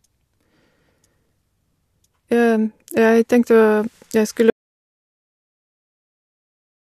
Jeg tenkte å jeg skulle